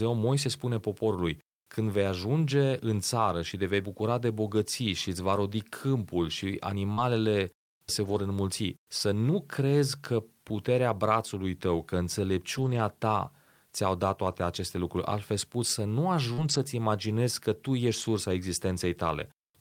Moise spune poporului, când vei ajunge în țară și te vei bucura de bogății și îți va rodi câmpul și animalele se vor înmulți. Să nu crezi că puterea brațului tău, că înțelepciunea ta ți-au dat toate aceste lucruri. Altfel spus, să nu ajungi să-ți imaginezi că tu ești sursa existenței tale,